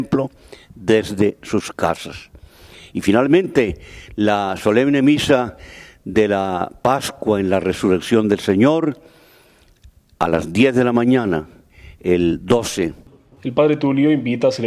templo desde sus casas. Y finalmente, la solemne misa de la Pascua en la resurrección del Señor a las 10 de la mañana, el 12. El Padre Tulio invita a